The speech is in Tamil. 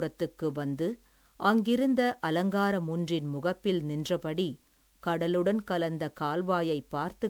கீழ்ப்புறத்துக்கு வந்து, அங்கிருந்த அலங்கார முன்றின் முகப்பில் நின்றபடி, கடலுடன் கலந்த கால்வாயை பார்த்துக்